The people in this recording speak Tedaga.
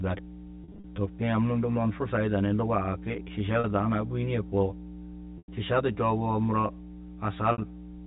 gali. To kuĩ amma mbo mannu fursa yida ni luga-ã haki šiša du da hunã guyinîe koo, šiša du čooboo muro asar